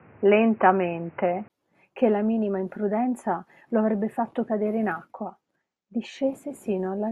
Lentamente, ché la minima imprudenza lo avrebbe fatto cadere in acqua, discese sino alla